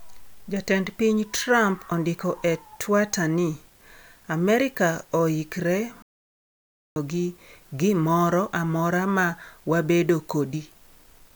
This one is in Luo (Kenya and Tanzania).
"Jatend piny Trump ondiko e twata ni: ""Amerika oikre gi gimoro amora ma wabedo kodi."""